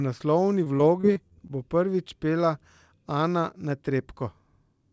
naslovni vlogi bo prvič pela Ana Netrebko.